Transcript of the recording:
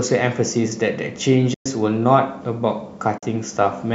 also emphasised that the changes were not about cutting staff